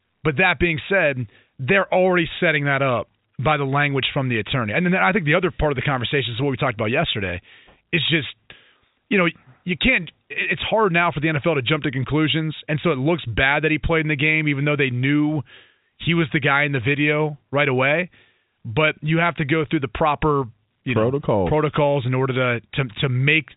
But that being said, they're already setting that up by the language from the attorney. And then I think the other part of the conversation is what we talked about yesterday. It's just, you know, you can't it's hard now for the NFL to jump to conclusions. And so it looks bad that he played in the game, even though they knew he was the guy in the video right away. But you have to go through the proper you protocols. Know, protocols in order to, to to make